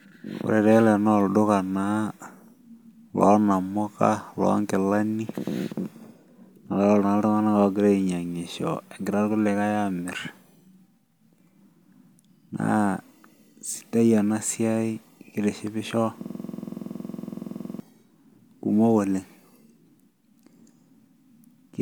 Ore taa ele naa olduka naa loo namuka loo nkilani. Looolo taa iltunganak oogira ainyiangisho egira ilkulikae aamir. naa sidai ena siai kitishipisho kumok oleng.